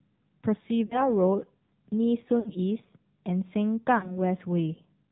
Percival Road Nee Soon East and Sengkang West Way